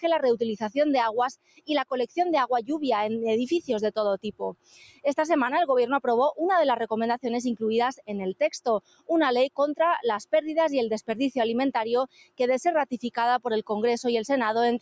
la reutilización de aguas y la colección de agua lluvia en edificios de todo tipo. Esta semana el Gobierno aprobó una de las recomendaciones incluidas en el texto, una ley contra las pérdidas y el desperdicio alimentario que, de ser ratificada por el Congreso y el Senado,